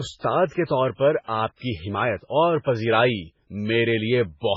استاد کے طور پر آپ کی حمایت اور پذیرائی میرے لیے